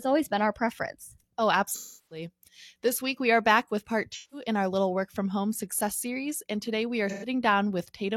always been our preference. Oh, absolutely. This week, we are back with part in our Little Work From Home Success Series, and today we are sitting down with Tatum